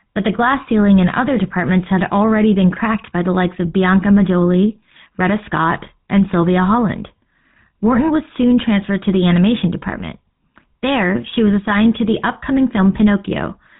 But the glass ceiling in other departments had already been cracked by the likes of Bianca Majolie, Retta Scott, and Sylvia Holland. Wharton was soon transferred to the animation department. There, she was assigned to the upcoming film Pinocchio,